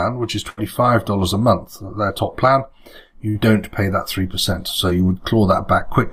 which is $25 a month, their top plan, you don't pay that 3%. So you would claw that back quickly